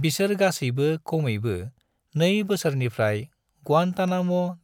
बिसोर गासैबो कमैबो नै बोसोरनिफ्राय ग्वांतानाम'